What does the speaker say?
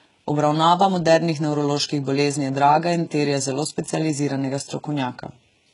Obravnava modernih nevroloških bolezni je draga in terja zelo specializiranega strokovnjaka.